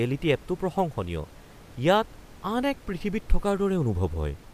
Reality এপটো প্ৰশংসনীয়। ইয়াত আন এক পৃথিৱীত থকাৰ দৰে অনুভৱ হয়।